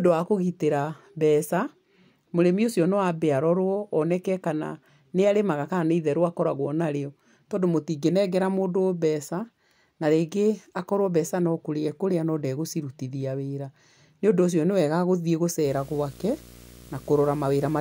ũndũ wa kũgitĩra mbeca mũrĩmi ũcio no ambe arorwo oeneke kana nĩ arĩmaga kana nĩ itheru akoragwo narĩo tondũ mũtingĩnengera mũndũ mbeca na rĩngĩ akorwo mbeca no kũrĩa ekũrĩa no ndegũcirutithia wĩra. Nĩ ũndũ ũcio nĩ wega gũthiĩ gũceera gwake, na kũrora mawĩra